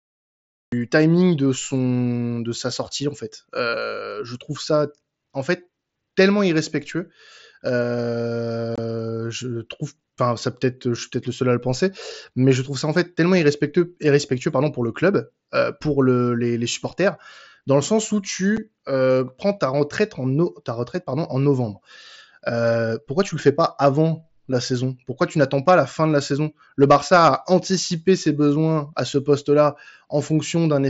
du timing de son de sa sortie en fait. Euh, je trouve ça en fait tellement irrespectueux. Euh, je trouve, enfin ça peut-être, je suis peut-être le seul à le penser, mais je trouve ça en fait tellement irrespectueux, irrespectueux pardon pour le club, euh, pour le, les, supporters, dans le sens où tu prends ta retraite en ta retraite pardon en novembre. pourquoi tu le fais pas avant la saison Pourquoi tu n'attends pas la fin de la saison Le Barça a anticipé ses besoins à ce poste-là en fonction d'un